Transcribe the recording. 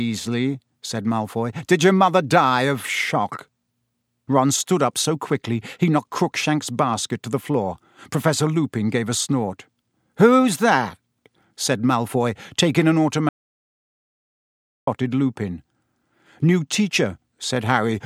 Weasley, said Malfoy. Did your mother die of shock? Ron stood up so quickly he knocked Crookshank's basket to the floor. Professor Lupin gave a snort. Who's that? said Malfoy, taking an automatic spotted Lupin. New teacher, said Harry,